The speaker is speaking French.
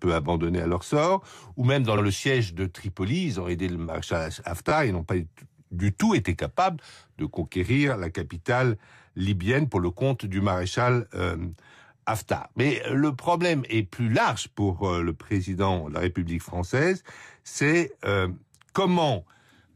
peu abandonnés à leur sort, ou même dans le siège de Tripoli, ils ont aidé le maréchal Haftar, et n'ont pas du tout été capables de conquérir la capitale libyenne pour le compte du maréchal euh, Haftar. Mais le problème est plus large pour le président de la République française, c'est comment